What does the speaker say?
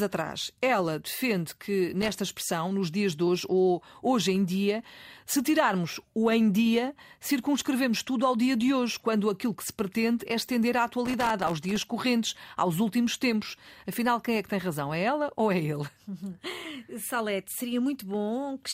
atrás. Ela defende que nesta expressão, nos dias de hoje ou hoje em dia, se tirarmos o em dia, circunscrevemos tudo ao dia de hoje, quando aquilo que se pretende é estender à atualidade, aos dias correntes, aos últimos tempos. Afinal, quem é que tem razão? É ela ou é ele? Salete, seria muito bom que